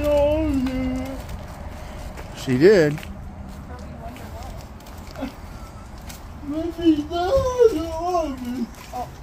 She did. Oh,